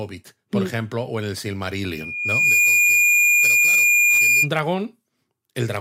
Hobbit, por mm. ejemplo, o en el Silmarillion, ¿no? De Tolkien. Pero claro, siendo un dragón, el